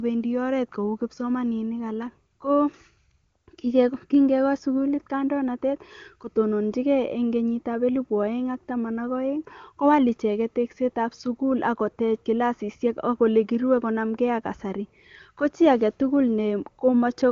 kobendi oret kou kipsomaninik alak ko kingekoch sukulit kandoinatet kotonjigei eng' kenyitab elibu oeng' ak taman ak oeng' kowal icheget teksetab sukul ako tech kilasishek ak ole kiruei konamgei ak kasari ko chi agetugul nemochei